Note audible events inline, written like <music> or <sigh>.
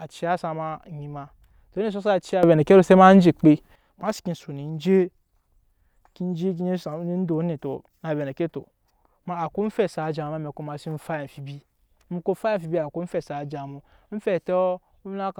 sa ma <hesitation> onyi ma tɔ onetɔ sa ciya se avɛ endeke ro ma je okpe ema seke son eje ke je dɔ onetɔ ma vɛ endeke tɔ ema akwai omfɛt sa ja ma em'amɛkɔ ma sen fai amfibi mu ko fai amfibi akwai omfɛt sa ja mu omfɛtɔ onuna